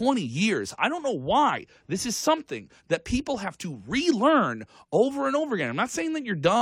20 years. I don't know why. This is something that people have to relearn over and over again. I'm not saying that you're dumb